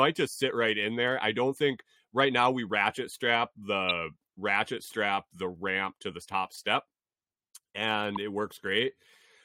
might just sit right in there. I don't think right now we ratchet strap the ratchet strap the ramp to the top step and it works great.